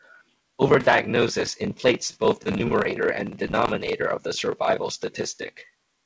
Overdiagnosis inflates both the numerator and denominator of the survival statistic.